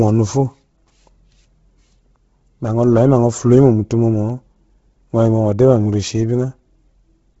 ɔnu mo, ba ngɔ lɔyima de ba amu rishi bingha.